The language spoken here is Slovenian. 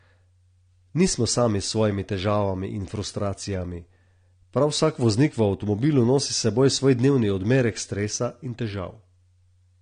Nismo sami s svojimi težavami in frustracijami, prav vsak voznik v avtomobilu nosi s seboj svoj dnevni odmerek stresa in težav.